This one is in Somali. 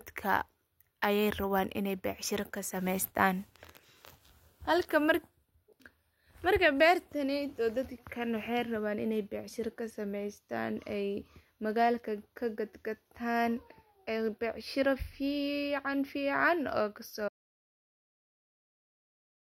dadka ayay raban inay becshira kasameystan marka bertani oo dadkan waxay raban inay becshira kasemeystan ay magalka kagagatan, ayada becshira fican fican ogasobaxdo